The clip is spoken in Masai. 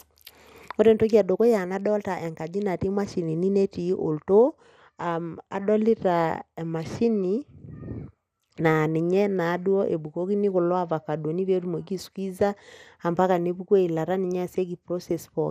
Ore entoki e dukuya nadolta enkaji nati mashinini, netii oltoo, um adolita emashini naa ninye naa duo ebukokini kulo avacadoni peetumoki aisqueeza a mpaka nepuku eilata ninye easieki process